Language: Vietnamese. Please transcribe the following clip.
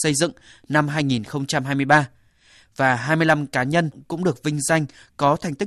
xây dựng năm 2023 và 25 cá nhân cũng được vinh danh có thành tích